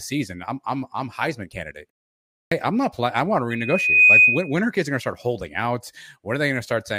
season, I'm, I'm, I'm Heisman candidate Hey, I'm not I want to renegotiate. Like when, when are kids going to start holding out? What are they going to start saying,